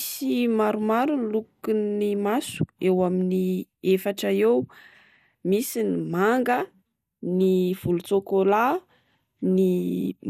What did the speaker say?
misy maromaro ny lokon'ny maso. Eo amin'ny efatra eo misy ny manga, ny volon-tsôkôla, ny